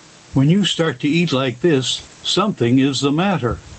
When you start to eat like this something is the matter.